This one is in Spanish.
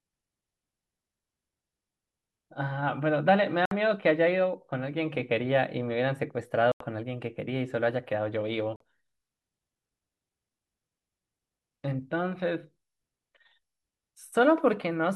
Ah, bueno, dale, me da miedo que haya ido con alguien que quería y me hubieran secuestrado con alguien que quería y solo haya quedado yo vivo. Entonces, solo porque no